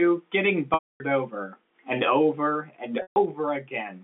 to getting buggered over, and over, and over again.